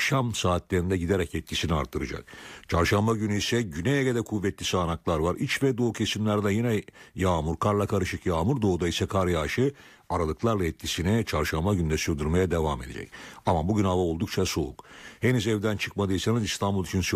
akşam saatlerinde giderek etkisini artıracak. Çarşamba günü ise Güney Ege'de kuvvetli sağanaklar var. İç ve doğu kesimlerde yine yağmur, karla karışık yağmur, doğuda ise kar yağışı aralıklarla etkisini çarşamba günde sürdürmeye devam edecek. Ama bugün hava oldukça soğuk. Henüz evden çıkmadıysanız İstanbul için